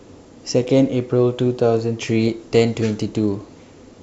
Second April two thousand three ten twenty two